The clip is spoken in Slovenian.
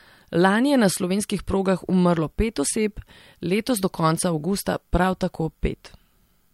Lani je na slovenskih progah umrlo pet oseb, letos do konca avgusta prav tako pet.